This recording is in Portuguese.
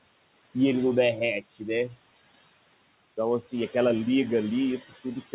e ele não derrete, né? Então, assim, aquela liga ali, isso tudo